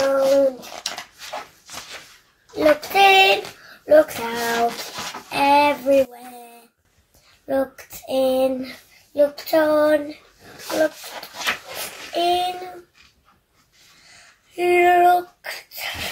around. Looked in, looked out, everywhere. Looked in, looked on, looked in. Looked